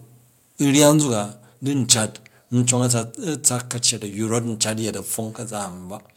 u̱ ryya nzuk a din cat n cong a̱tsa, tsak ka̱ccet rot n cat nyet a̱pfwong ka̱za a̱mi